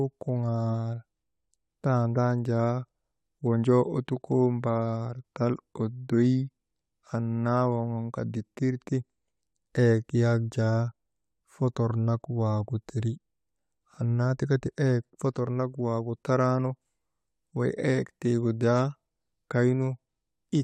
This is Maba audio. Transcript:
kuŋaal tandan jaa wojoo ottukoo mbaar tal oddoy anaa woŋon ka dittir ti eyek yak jaa fotor nak waagu teri. Annaa tika ti eyek fotor nak waagu taraanu wey eyek tiigu daa it